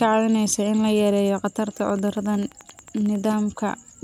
kaa caawinaysaa in la yareeyo khatarta cudurrada nidaamka